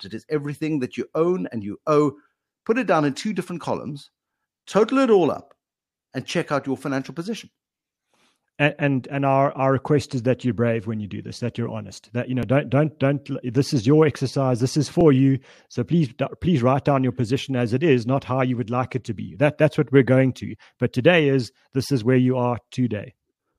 it is everything that you own and you owe. Put it down in two different columns, total it all up, and check out your financial position and, and and our our request is that you're brave when you do this that you're honest that you know don't don't don't this is your exercise this is for you so please please write down your position as it is not how you would like it to be that that's what we're going to but today is this is where you are today